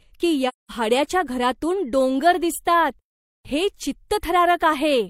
की या भाड्याच्या घरातून डोंगर दिसतात. हे चित्तथरारक आहे!